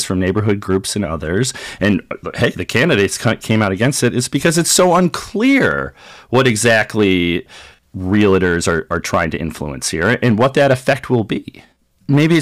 from neighborhood groups and others. And uh, hey, the candidates came out against it is because it's so unclear what exactly realtors are, are trying to influence here and what that effect will be. Maybe